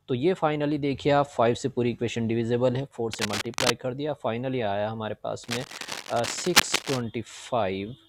तो ये फाइनली देखिए आप फाइव से पूरी इक्वेशन डिविजिबल है फोर से मल्टीप्लाई कर दिया फाइनली आया हमारे पास में सिक्स ट्वेंटी फाइव